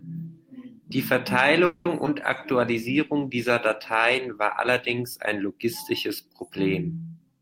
Die Verteilung und Aktualisierung dieser Dateien war allerdings ein logistisches Problem.